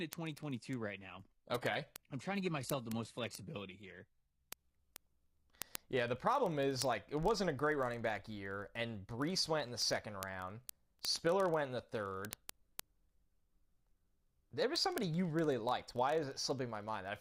at 2022 right now. Okay. I'm trying to give myself the most flexibility here. Yeah, the problem is like it wasn't a great running back year, and Breece went in the second round. Spiller went in the third. There was somebody you really liked. Why is it slipping my mind? I